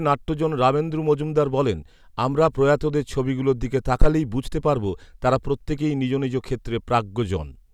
নাট্যজন রামেন্দু মজুমদার বলেন, আমরা প্রয়াতদের ছবিগুলোর দিকে তাকালেই বুঝতে পারব তারা প্রত্যেকেই নিজ নিজ ক্ষেত্রে প্রাজ্ঞজন